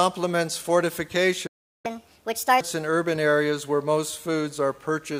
complements fortification, which starts in urban areas where most foods are purchased